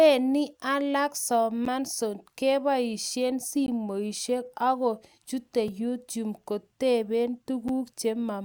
kileni alak somansot kobaisien simoisiek aku kichute youtube kotoben tuguk che